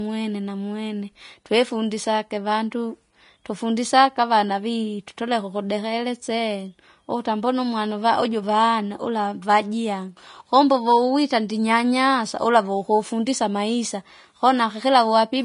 kamwene namwene, tweifundisa kevandu, tufundisake avana viitu tuleke ukudekeresana, ukuta mbona umwana uva ujuvaana ulavajie vajiangu, kumbe uvuwita ndinyanyasa ula vukufundisa amaisa, kona kakila uwapibia